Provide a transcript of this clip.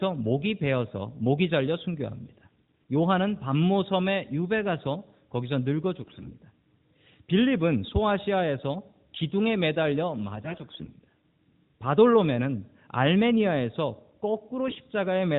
목이 베어서 목이 잘려 순교합니다. 요한은 반모섬에 유배 가서 거기서 늙어 죽습니다. 빌립은 소아시아에서 기둥에 매달려 맞아 죽습니다. 바돌로메는 알메니아에서 거꾸로 십자가에